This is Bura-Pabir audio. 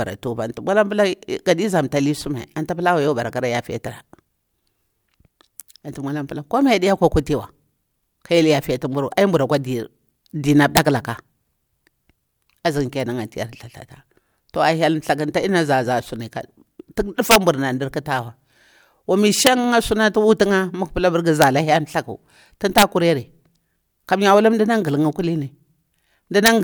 bera tuba gari zamtah suwa antu tsa pila awan kara yafetura mautura komai ade kwa katina ka hyel yafetu mburu ai mbura kwa dir hyel dina daklaka azin kenan antu yara thuthafa a hyel thaku tadena zaza su hea tun ɗafamburu an dir katawa wami shansu antu ga zala hyel thaku tunta kariyari kanya wala nda na gal 'nya kulini mda